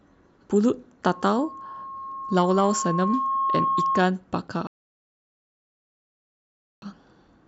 Pulut Tatal Llao Llao Sanum and Ikan Bakar